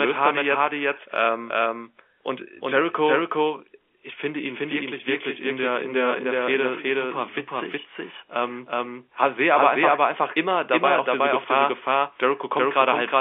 gelöster Matt Hardy jetzt. Ähm, und Jericho, ich finde ihn wirklich, wirklich in der, in der, in der Fehde super witzig. Ähm, sehe aber einfach immer dabei auch diese Gefahr, Jericho kommt gerade